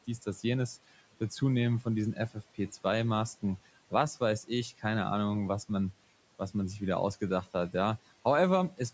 dies, das, jenes dazu nehmen von diesen FFP2-Masken. Was weiß ich, keine Ahnung, was man, was man sich wieder ausgedacht hat. Ja, however, es